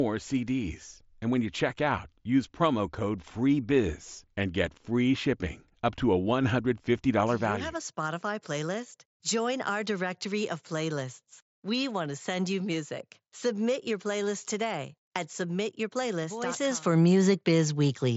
more CDs. And when you check out, use promo code FREEBIZ and get free shipping up to a $150 value. Do you have a Spotify playlist? Join our directory of playlists. We want to send you music. Submit your playlist today at submityourplaylist. Voices for Music Biz Weekly,